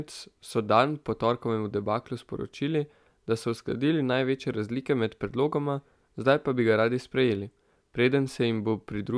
so dan po torkovem debaklu sporočili, da so uskladili največje razlike med predlogoma, zdaj pa bi ga radi sprejeli, preden se jim bo pridružil